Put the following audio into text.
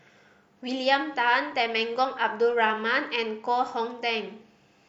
William Tan Temenggong Abdul Rahman and Koh Hong Teng